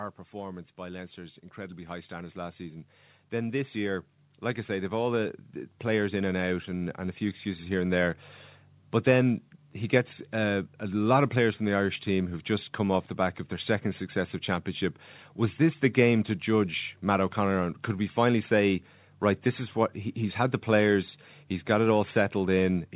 performance by Leinster's incredibly high standards last season. Then this year like I say, they've all the, the players in and out, and, and a few excuses here and there. But then he gets uh, a lot of players from the Irish team who've just come off the back of their second successive championship. Was this the game to judge Matt O'Connor on? Could we finally say, right, this is what he, he's had the players, he's got it all settled in,